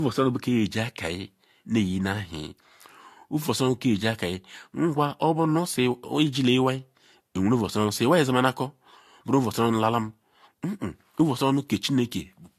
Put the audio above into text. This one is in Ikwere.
ohu osu nu onu buke iyeji akagi ne yinaewhi ovu oso nu onu be ke iyeji aka ngwa obunu se nu ijile iwai weru ovuoso nu onu se iwai zimanako okuru ovu oso nu onu lalam hehen ovu oso nu onu ke chineke buke